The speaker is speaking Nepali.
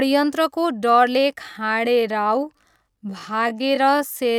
षडयन्त्रको डरले खाँडे राव भागेर